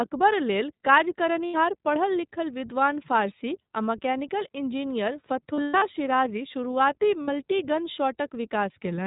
अकबर लेल काज करनिहार पढ़ल लिखल विद्वान फारसी आ मैकेनिकल इंजीनियर फथुल्लाह शिराजी शुरुआती मल्टी गन शॉटक विकास कयलनि।